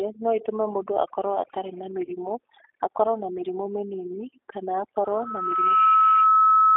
no ĩtũme mũndũ akorũo atarĩ na mĩrimũ, akorũo na mĩrimũ mĩnini, kana akorũo na mĩrimũ mĩnene.